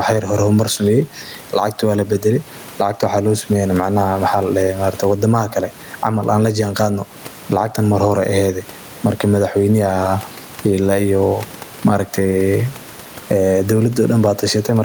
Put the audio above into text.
waxayar hor mar sameeye lacagta wa la badelay hada waxa lao someeye ee maaragtay wadamaha Kali Aya lajanqadnoo marki madaxweeyna ila eyoo maargtahay dowalada oo dhan Aya tashatay